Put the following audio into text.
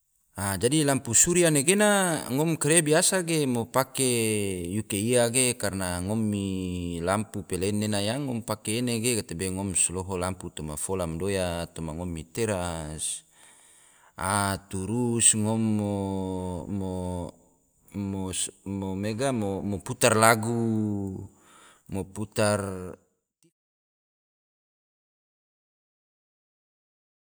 Dadi lampu surya gena, ngom kare biasa yo pake yuke ia ge karna ngom mi lampu pln gena yang, dadi ngom pake ene ge gatebe ngom so loho lampu toma fola ma doya, ngom mi teras, a turus ngom mo putar lagu, mo putar tv, a ge ngom pake surya yuke ia. a gatege